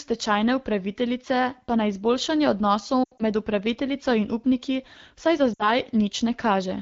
stečajne upraviteljice pa na izboljšanje odnosov med upraviteljico in upniki vsaj za zdaj nič ne kaže.